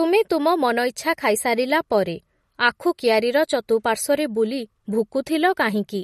ତୁମେ ତୁମ ମନଇଚ୍ଛା ଖାଇସାରିଲା ପରେ, ଆଖୁକିଆରିର ଚତୁପାର୍ଶ୍ଵରେ ବୁଲି ଭୁକୁଥିଲ କାହିଁକି ।